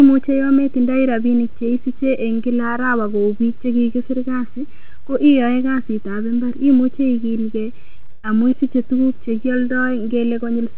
imuchei yo metindoi rapinik cheisiche eng' kila arawa kou biik chekikisir kasi ko iyoe kasitab imbar imuchei ikilgei amu isiche tuguk chekioldoi ngele konyil